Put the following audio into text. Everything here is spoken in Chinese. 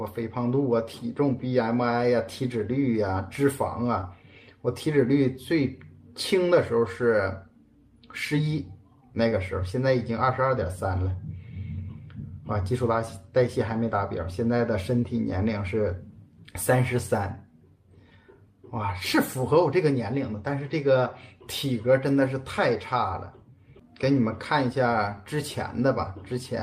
括肥胖度啊、体重、BMI 呀、体脂率呀、脂肪啊。我体脂率最轻的时候是十一，那个时候现在已经二十二点三了。啊，基础代代谢还没达标，现在的身体年龄是三十三，哇，是符合我这个年龄的，但是这个体格真的是太差了。给你们看一下之前的吧，之前